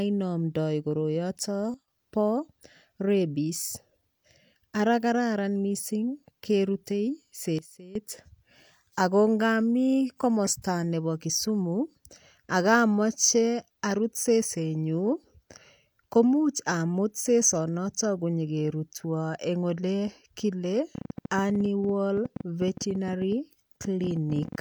komainomtoi koroyoto bo rabies ara kararan mising kerutei seset ako ngami komosta nebo Kisumu akamache sesenyu komuch amut sesonoto konyikerutwo eng ole kole aniworld veterinary clinic